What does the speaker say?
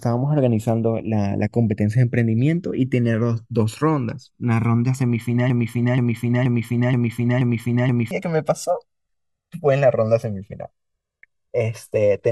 estábamos organizando la, la competencia de emprendimiento y tener dos, dos rondas, una ronda semifinal que me pasó fue en la ronda semifinal. Este,